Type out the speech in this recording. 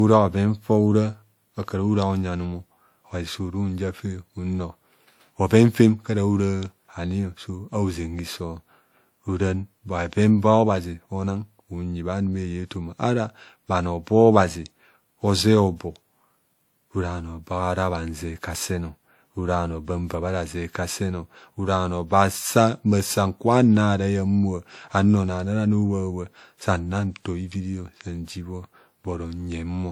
fora bhoven faro bhora onyi anum obhazi surunja fe nnor bhoven fem kara bhora ani so a'ozen hiso ora bheven ba obhazi ona unyi bhanuma eyo atoma ara bhanor ba obhazi ozeh obor ora bhanor bara bhanze ka seu ora bhano ba nvaa bharazeb kasen. ora bhano boja mmasan ka nrarai mma bhanor onor aniara ni obhua bhua sana ntor ravirio bloro nyem